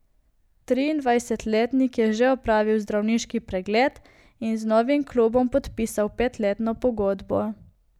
Triindvajsetletnik je že opravil zdravniški pregled in z novim klubom podpisal petletno pogodbo.